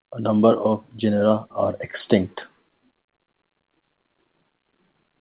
A number of genera are extinct.